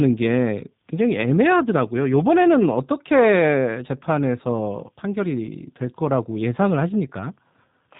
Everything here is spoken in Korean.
게 굉장히 애매하더라고요. 요번에는 어떻게 재판에서 판결이 될 거라고 예상을 하십니까?